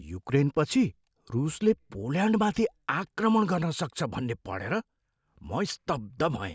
युक्रेनपछि रुसले पोल्यान्डमाथि आक्रमण गर्न सक्छ भन्ने पढेर म स्तब्ध भएँ।